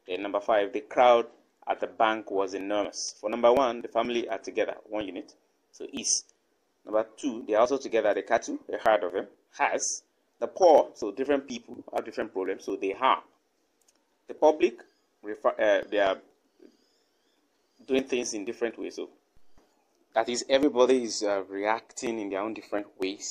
Then number five, the crowd at the bank was enormous. For number one, the family are together, one unit. So is. Number two, they are also together. The cattle. the herd of them, has. The poor, so different people have different problems, so they have. The public, refer, uh, they are doing things in different ways. So that is, everybody is uh, reacting in their own different ways,